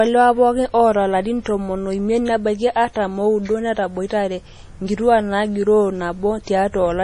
toolewa pooki oota ilarin tomon oimiet nebaiki artam ooudo netaboitare inkituak naagiroo nabo tiatwa olari